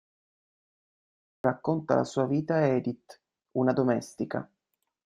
racconta la sua vita ad Edith, una domestica.